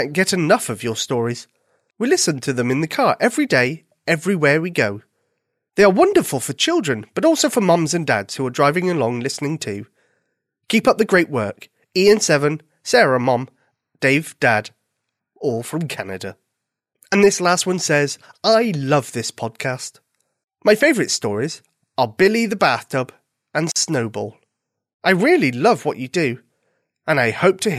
get enough of your stories. We listen to them in the car every day, everywhere we go. They are wonderful for children, but also for mums and dads who are driving along listening too. Keep up the great work. Ian7, Sarah Mom, Dave, Dad, all from Canada. And this last one says, I love this podcast. My favourite stories are Billy the Bathtub and Snowball. I really love what you do, and I hope to